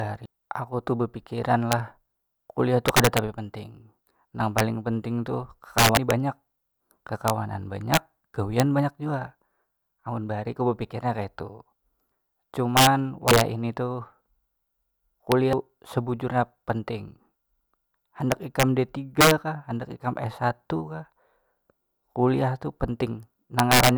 bahari aku tu bapikiran lah kuliah tu kada tapi penting nang paling penting tu kakawanan ni banyak kakawanan banyak gawian banyak jua amun bahari aku bapikirnya kayatu, cuman wayahini tuh kuliah tu sabujurnya penting, handak ikam d tiga kah handak ikam s satu kah kuliah tu penting yang ngarannya